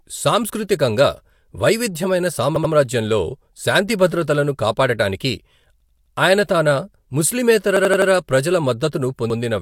సాంస్కృతికంగా వైవిధ్యమైన సామ్రాజ్యంలో శాంతిభద్రతలను కాపాడటానికి, ఆయన తన ముస్లిమేతర ప్రజల మద్దతును పొందిన